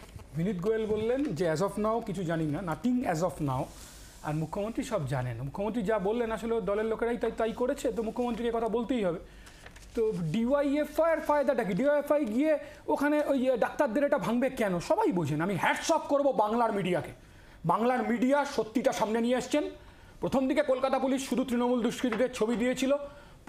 বিনীত গোয়েল বললেন যে as of নাও কিছু জানি না নাথিং অ্যাজ অফ নাও আর মুখ্যমন্ত্রী সব জানেন মুখ্যমন্ত্রী যা বললেন আসলে দলের লোকেরাই তাই তাই করেছে তো মুখ্যমন্ত্রীকে কথা বলতেই হবে তো ডিওয়াইএফআই এর ফায়দাটা কি ডিওয়াইএফআই গিয়ে ওখানে ওই ডাক্তারদের এটা ভাঙবে কেন সবাই বোঝেন আমি হ্যাটস অফ করবো বাংলার মিডিয়াকে বাংলার মিডিয়া সত্যিটা সামনে নিয়ে এসছেন প্রথম দিকে কলকাতা পুলিশ শুধু তৃণমূল দুষ্কৃতীদের ছবি দিয়েছিল